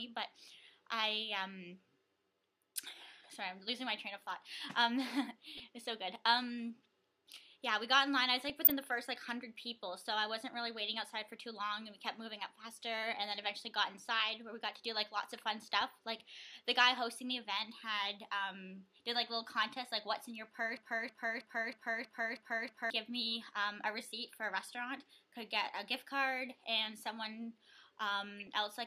me, but I um, Sorry, I'm losing my train of thought. Um, it's so good. Um, yeah, we got in line. I was like within the first like hundred people, so I wasn't really waiting outside for too long, and we kept moving up faster, and then eventually got inside where we got to do like lots of fun stuff. Like the guy hosting the event had um, did like little contests, like what's in your purse. give me um, a receipt for a restaurant could get a gift card, and someone um, else like